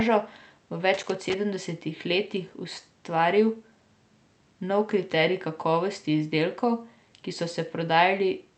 v več kot sedemdesetih letih ustvaril nov kriterij kakovosti izdelkov, ki so se prodajali